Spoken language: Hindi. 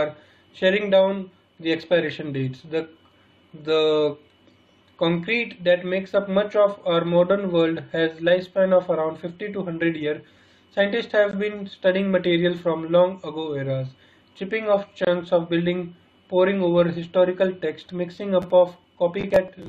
are sharing down the expiration dates the the the that makes up much of of modern world has life span of around 50 to 100 years Scientists have been studying material from long ago eras, chipping off chunks of building, poring over historical text, mixing up of copycat